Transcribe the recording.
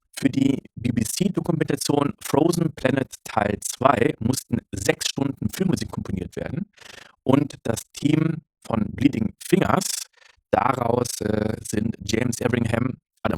Für die BBC-Dokumentation Frozen Planet Teil 2 mussten sechs Stunden Filmmusik komponiert werden und das Team von Bleeding Fingers, daraus äh, sind James Everingham, Adam